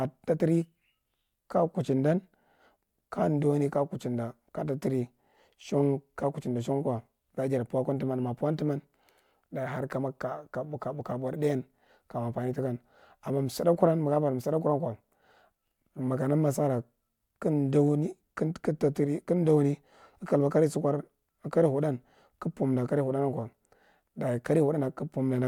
ta tre kaja kuchindan kaja darne kaja kuching kaja tatre shan kaja ku ehinda shan ko daye jata pur a thun ma ja pur a thum’n man kama harko both thah kajama ampanitiƙam, amm sudda karam maga bara sudda kura ko makama ma sara aga bara sudda kuran ko makama ma sa ga daune kaga tatrene kaga daune kaga klaba kare hurdan kaga pumda kare hudannanko daye kare hudanɗa kaga pumdadan